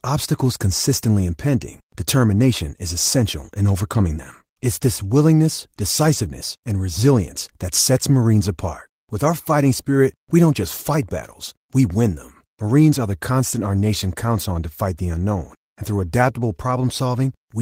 obstacles consistently impending, determination is essential in overcoming them. It's this willingness, decisiveness, and resilience that sets Marines apart. With our fighting spirit, we don't just fight battles, we win them. Marines are the constant our nation counts on to fight the unknown, and through adaptable problem solving, we